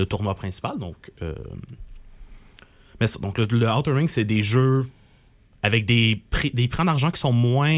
tournoi principal. Donc, euh, donc le, Outer Ring, c'est des jeux avec des prix, des en qui sont moins